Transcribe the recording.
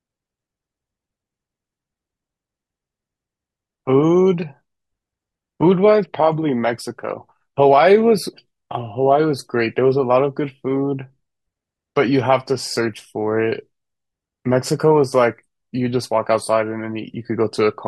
Food, food-wise, probably Mexico. Hawaii was, uh, Hawaii was great. There was a lot of good food, but you have to search for it. Mexico was like you just walk outside and then you, you could go to a